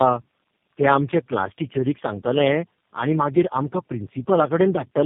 तें आमच्या क्लासटीचरीक सांगतलें आनी मागीर आमकां प्रिंसिपलाकडेन धाडटले.